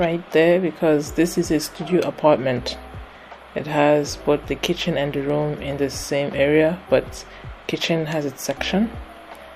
right there because this is a studio apartment it has both the kitchen and the room in the same area but kitchen has its section